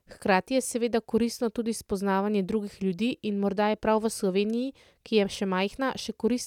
Hkrati je seveda koristno tudi spoznavanje drugih ljudi in morda je prav v Sloveniji, ki je majhna, še